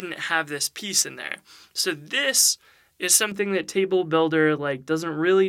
didn't have this piece in there. So this is something that table builder like doesn't really